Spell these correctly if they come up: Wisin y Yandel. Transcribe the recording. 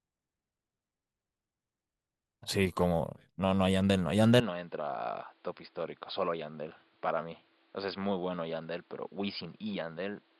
Sí, como no, no, Yandel no. Yandel no entra a top histórico, solo Yandel, para mí. O sea, es muy bueno Yandel, pero Wisin y Yandel